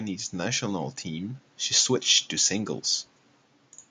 Chinese national team, she switched to singles.